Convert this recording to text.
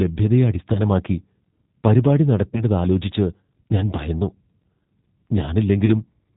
ലഭ്യതയെ അടിസ്ഥാനമാക്കി പരിപാടി നടത്തേണ്ടതാലോചിച്ച് ഞാൻ ഭയന്നു, ഞാനില്ലെങ്കിലും